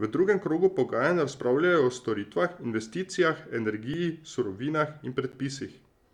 V drugem krogu pogajanj razpravljajo o storitvah, investicijah, energiji, surovinah in predpisih.